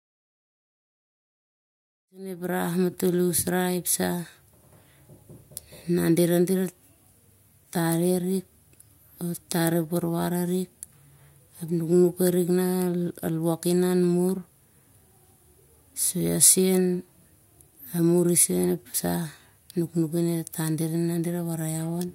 Angan rop kes on ep rah matol usrai ep sah. nana dirau dira re tar ep warwar arik, ap ep nuknuk arik nah al woki nah an mur. sur iau sen al muri sen ep sah ep nuknuk ane tata dirau e nana dira re warai iau on